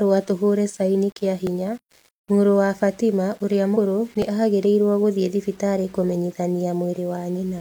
marũa tũhũre saĩni kĩa hinya. Mũrũ wa Fathima ũrĩa mũkũrũ nĩ aagĩrĩirũo gũthiĩ thibitarĩ kũmenyithania mwĩrĩ wa nyina.